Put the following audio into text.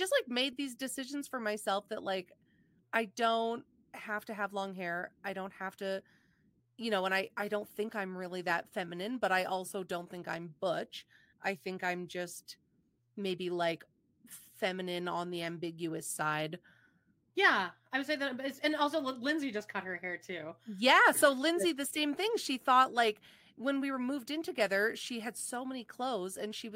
just like made these decisions for myself that like I don't have to have long hair. I don't have to you know, and I I don't think I'm really that feminine, but I also don't think I'm butch. I think I'm just maybe like feminine on the ambiguous side yeah, I would say that, and also Lindsay just cut her hair too. Yeah, so Lindsay, the same thing. She thought like when we were moved in together, she had so many clothes, and she